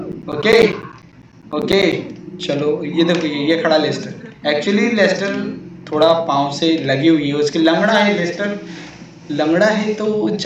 okay okay चलो ये देखो ये, ये खड़ा लेस्टर एक्चुअली लेस्टर थोड़ा पाँव से लगी हुई है उसके लंगड़ा है लेस्टर लंगड़ा है तो